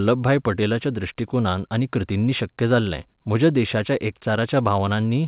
वल्लभभाई पटेलाच्या दृश्टीकोनान आनी कृतींनी शक्य जाल्लें, म्हज्या देशाच्या एकचाराच्या भावनांनी